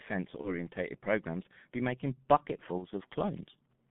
defense orientated programs, be making bucketfuls of clones.